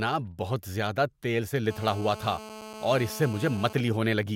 بہت زیادہ تیل سے لتھڑا ہوا تھا اور اس سے مجھے متلی ہونے لگی۔